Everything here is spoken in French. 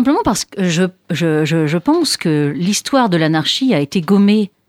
simplement parce que je, je, pense que l'histoire de l'anarchie a été gommée